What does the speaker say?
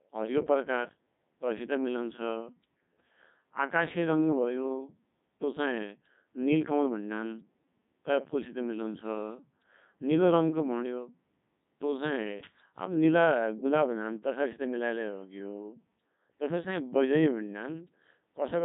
हरियो प्रकार तै सित मिलन्छ, आकाशे संग भयो तु चाही निलकमल भुण्णान तै फुलासित मिलुन्छ, निलो रंग भुण्यो तु चाही आब निला गुलाब हुनान तै सित मिलायालै होइग्यो, तसोई चाहि बैजनी भुण्णान कसै